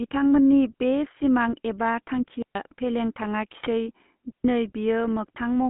बिथांमोननि बे सिमां एबा थांखिया फेलें थाङाखिसै दिनै बेयो मोगथां